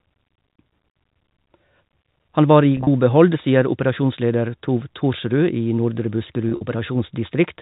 Han var i god behold, sier operasjonsleder Thov Thorsrud i Nordre Buskerud operasjonsdistrikt